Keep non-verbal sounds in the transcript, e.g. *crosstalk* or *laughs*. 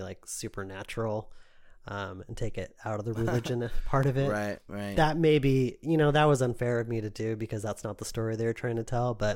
like supernatural. Um, and take it out of the religion *laughs* *laughs* part of it. Right, right. That may be, you know, that was unfair of me to do because that's not the story they were trying to tell. But